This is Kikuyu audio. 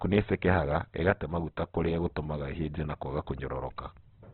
nĩcekehaga, ĩgatee maguta kũrĩa gũtũmaga ĩhĩje na kwaga kũnyororoka.